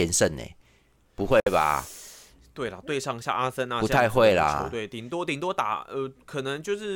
连胜呢，不会吧？对了，对上像阿森纳不太会啦，对顶多顶多打呃，可能就